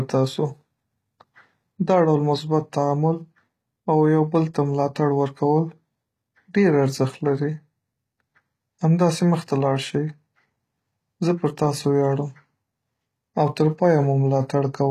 دا ډول مثبت تعامل او یو بل ته ملاتړ ورکول ډېر ارزښت لري. همداسې مخ ته لاړ شئ! زه پر تاسو ویاړم او تر پایه مو ملاتړ کوم.